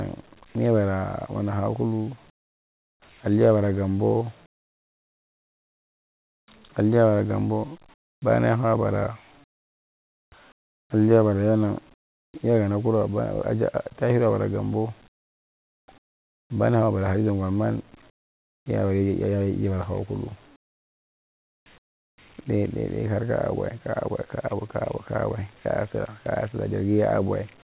yibara hawa kulu aliyuba bara gambo, bana yahwai yabara, aliyuma bara yana yagana kura bag a tahiruna a bara gambo kana awa a bara hadiza ngwarman yi ya yobara haw a kul ɗai-ɗai-ɗai hark a a bui ka a bwi ka a bwi ka abur kala sila ka’a sila jagdye ya’a bwi